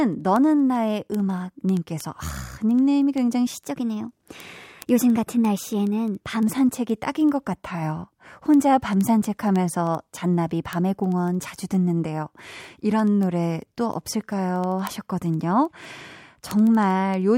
너는 나의 음악님께서, 아, 닉네임이 굉장히 시적이네요. 요즘 같은 날씨에는 밤 산책이 딱인 것 같아요. 혼자 밤 산책하면서 잔나비 밤의 공원 자주 듣는데요. 이런 노래 또 없을까요? 하셨거든요. 정말